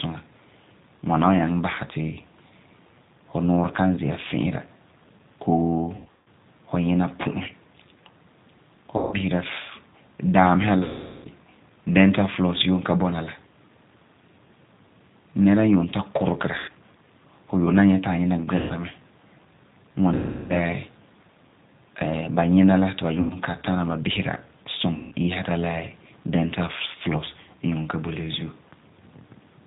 suŋa. Daamisa ha dental floss yuum ka bɔna la, nɛra yuum ta kuregera fu yuum na nyɛ ti a nyina ŋmigeri mɛ. Ŋwana la ba nyina la ti ba yuum ka tana ba bisera suŋa yɛsa la dental floss n yuuum ka boi la zuo.